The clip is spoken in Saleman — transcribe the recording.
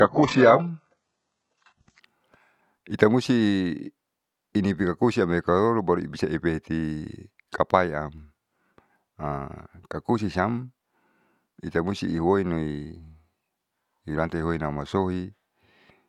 kakusiam itamusti inipikakusi amoi karoro baru bisa ipeiti kapayaam kakusiam itamusti hioini hulante hoina masohi